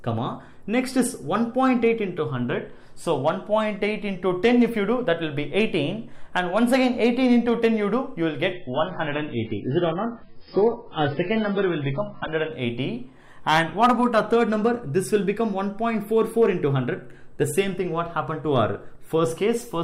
comma. Next is 1.8 into 100. So 1.8 into 10 if you do that will be 18 and once again 18 into 10 you do you will get 180 is it or not? So our second number will become 180 and what about our third number this will become 1.44 into 100 the same thing what happened to our first case first